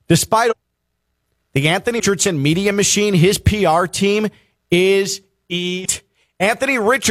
despite the Anthony Richardson media machine, his PR team is elite. Anthony